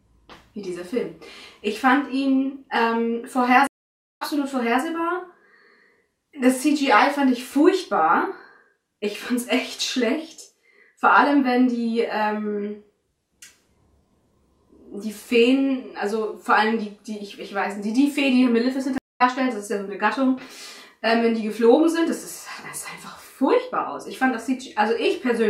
wie dieser Film. Ich fand ihn ähm, vorhersehbar, absolut vorhersehbar. Das CGI fand ich furchtbar. Ich fand's echt schlecht. Vor allem, wenn die, ähm, die Feen, also vor allem die, die ich, ich weiß nicht, die, die Fee, die Maleficent darstellt, das ist ja so eine Gattung, ähm, wenn die geflogen sind, das ist, das sah einfach furchtbar aus. Ich fand das CGI, also ich persönlich,